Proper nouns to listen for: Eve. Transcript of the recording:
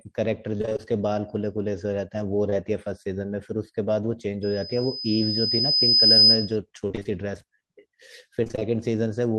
character जो है उसके बाल खुले खुले से हो जाते हैं वो रहती है फर्स्ट सीजन में फिर उसके बाद वो चेंज हो जाती है वो ईव जो थी ना पिंक कलर में जो छोटी सी ड्रेस फिर सेकंड सीजन से वो